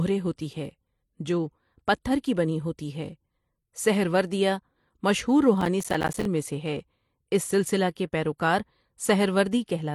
مہرے ہوتی ہے جو پتھر کی بنی ہوتی ہے سہروردیہ مشہور روحانی سلاسل میں سے ہے اس سلسلہ کے پیروکار سہروردی کہلاتے